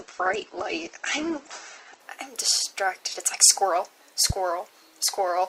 the bright light. I'm, I'm distracted. It's like squirrel, squirrel, squirrel,